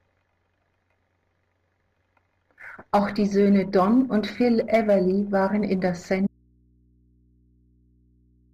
Auch die Söhne Don und Phil Everly waren in das